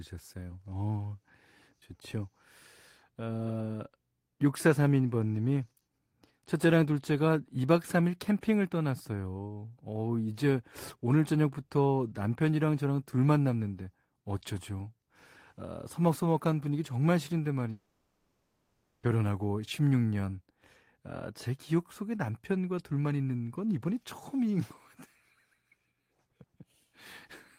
들으셨어요. 어, 좋죠. 어, 6432번님이 첫째랑 둘째가 2박 3일 캠핑을 떠났어요. 어, 이제 오늘 저녁부터 남편이랑 저랑 둘만 남는데 어쩌죠? 어, 서먹서먹한 분위기 정말 싫은데 말이죠. 결혼하고 16년 아, 제 기억 속에 남편과 둘만 있는 건 이번이 처음인 것 같아요.